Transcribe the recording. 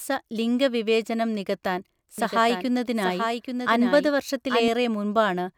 ലിംഗ വിവേചനം നികത്താൻ സഹായിക്കുന്നതിനായി അന്‍പത് വർഷത്തിലേറെ മുമ്പാണ്